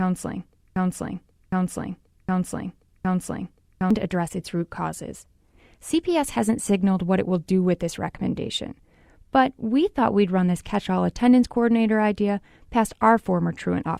address its root causes. CPS hasn't signaled what it will do with this recommendation, but we thought we'd run this catch all attendance coordinator idea past our former truant